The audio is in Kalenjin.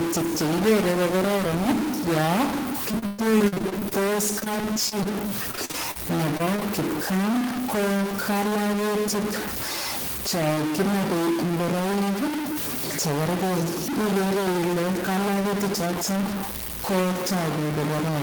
che kigeree kokororon yo kituitos kapchi nebo kipkaa ko kalagutik cho kinapei ingoroik chegergei. Igere ile eng kalagutik choto kotagu kokororon.